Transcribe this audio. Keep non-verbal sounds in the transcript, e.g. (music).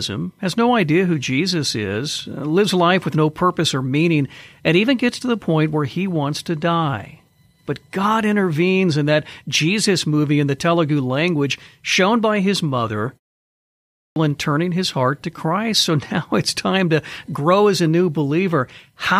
has no idea who Jesus is, uh, lives life with no purpose or meaning, and even gets to the point where he wants to die. But God intervenes, and that Jesus movie in the Telugu language, shown by his mother, in turning his heart to Christ. (laughs) So now it's time to grow as a new believer. How